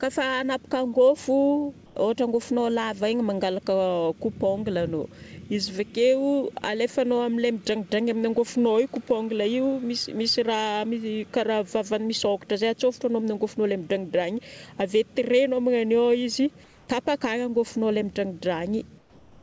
Kafa hanapaka angofo, ôhatra angofonao lava igny mangalaka coupe-ongle anao. Izy vakeo alefanao amin'ilay midrangidrangy amin'ny angofonao io coupe-ongle io misy raha karaha vavany misôkatra zay atsofotranao amin'ny angofonao lay midrangidrangy. Ave tiregnao magnaniô izy, tapaka ny angofonao lay midrangidrangy.